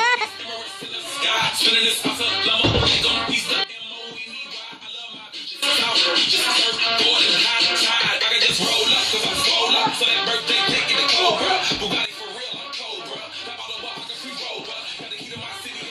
Spinning this house up, llama, oh, they piece the M-O-N-E-Y. I love my bitches, sour, just surf, board, and high tide. I can just roll up, cause I swole up, so that birthday cake in the Cobra. Bugatti for real, I'm Cobra. Got all the bar, I can free rover. Got the key to my city, it's